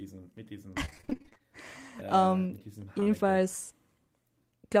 diesen, mit diesen, äh, um, ähm, mit diesen Jedenfalls glaube